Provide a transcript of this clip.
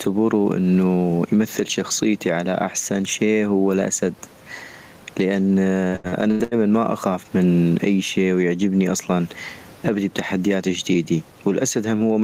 اعتبرو انو يمثل شخصيتي على احسن شي هو الأسد - لان أنا دائما ما أخاف من اي شي ويعجبني اصلا ابدي تحديات جديد - والاسد هم هو